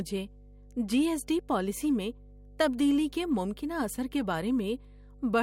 مجھے G S T policy میں تبدیلی کے ممکنہ اثر کے بارے میں